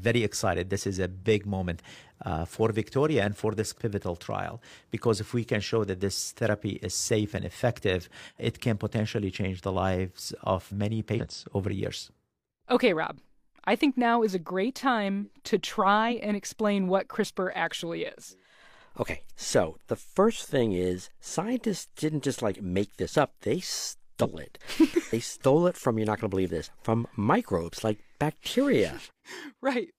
very excited. This is a big moment uh, for Victoria and for this pivotal trial because if we can show that this therapy is safe and effective, it can potentially change the lives of many patients over years. Okay, Rob, I think now is a great time to try and explain what CRISPR actually is. Okay, so the first thing is scientists didn't just like make this up, they stole it. they stole it from, you're not going to believe this, from microbes like bacteria. right,